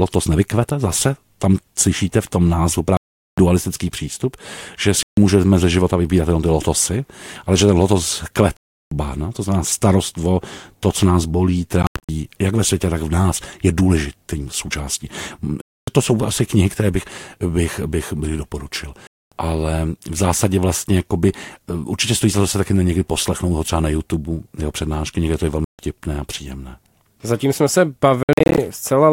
lotos nevykvete zase, tam slyšíte v tom názvu právě nedualistický přístup, že si nemůžeme ze života vybírat jenom ty lotosy, ale že ten lotos kvete bána, to znamená starostvo, to, co nás bolí, trápí, jak ve světě, tak v nás, je důležitým součástí. to jsou asi knihy, které bych, bych, bych, bych doporučil ale v zásadě vlastně jakoby, eh, určitě stojí za to se taky někdy poslechnout ho třeba na YouTube, jeho přednášky, někde to je velmi vtipné a příjemné. Zatím jsme se bavili zcela